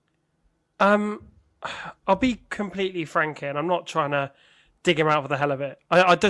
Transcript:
Um, I'll be completely frank here, and I'm not trying to dig him out for the hell of it. I, I just